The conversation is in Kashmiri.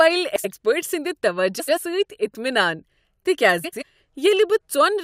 ایکسپرٹ سٕند توجہ سۭتۍ اطمینان تکیاز ییٚلہ بہٕ ژۄن